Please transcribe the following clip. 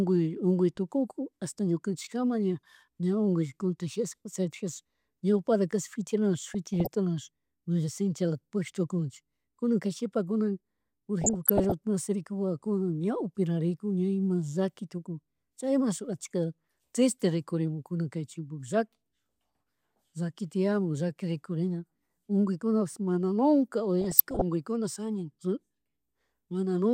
Unguy, unguy tukuku ashta ñukanchik kakam ña ungu contagiashka chaytikarish ñawpala kashpa fichila fichitala shinchilata purrishtucunchik kunaka jipakuna, por ejemplo kay rato nacerikun wawakuna ña operarikun ña ima llaki tukun chayma shuk allcha triste rikurimun kunan kay chimpopish llaki, llakitiyamun, llakirikurina, unguykunapish mana nunca uyashka unguykuna mana